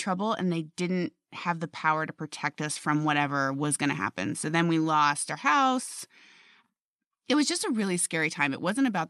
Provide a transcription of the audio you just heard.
trouble and they didn't have the power to protect us from whatever was going to happen. So then we lost our house. It was just a really scary time. It wasn't about